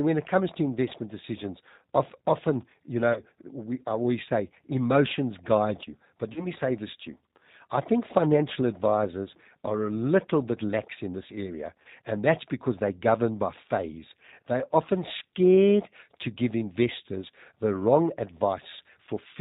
when it comes to investment decisions, of, often you know we I always say emotions guide you, but me say this to you: I think financial advisors are a little bit lax in this area, and that's because they govern by FAIS. They're often scared to give investors the wrong advice for fear